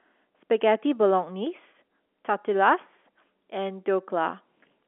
Spaghetti Bolognese Tortillas and Dhokla